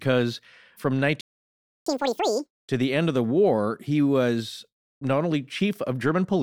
because from 1943 to the end of the war he was not only chief of german